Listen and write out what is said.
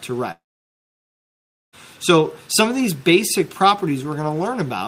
to right, So some of these basic properties we're going to learn about